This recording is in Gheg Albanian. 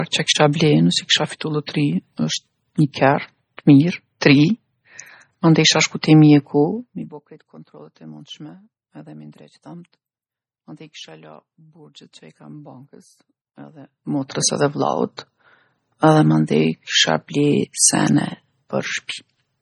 ça kisha ble nëse kisha fitu llutri është ni ker t'mirë, t'ri, mandej isha shku te mjeku mi bo krejt kontrollet e mundshme edhe mi ndreq dhomt, mandej i kisha la borxhet që i kam bankës edhe motrës edhe vllaut edhe mandej kisha ble sene për shpi.